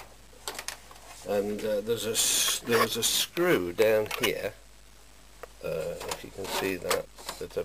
and uh, there's a there's a screw down here uh, if you can see that that